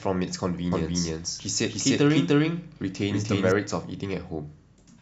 from its convenience she said catering retains the merits of eating at home